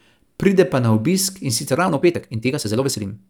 Pride pa na obisk, in sicer ravno v petek, in tega se zelo veselim.